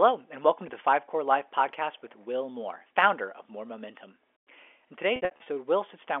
Hello, and welcome to the Five Core Life podcast with Will Moore, founder of Moore Momentum. In today's episode, Will sits down